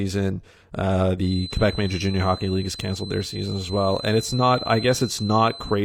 season. Uh, the Quebec Major Junior Hockey League has canceled their season as well. And it's not I guess it's not